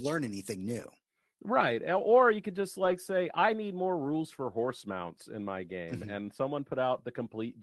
learn anything new." Right. Or you could just like say, I need more rules for horse mounts in my game. Mm-hmm. and someone put out the complete